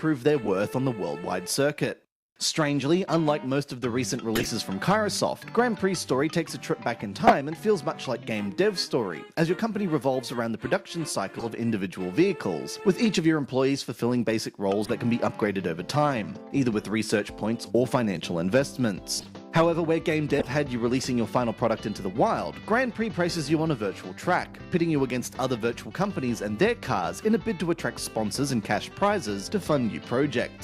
prove their worth on the worldwide circuit. Strangely, unlike most of the recent releases from Kairosoft, Grand Prix Story takes a trip back in time and feels much like game dev story, as your company revolves around the production cycle of individual vehicles, with each of your employees fulfilling basic roles that can be upgraded over time, either with research points or financial investments. However, where game dev had you releasing your final product into the wild, Grand Prix places you on a virtual track, pitting you against other virtual companies and their cars in a bid to attract sponsors and cash prizes to fund new projects.